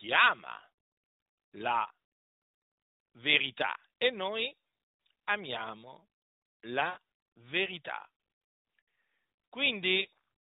chi ama la verità e noi amiamo la verità. Quindi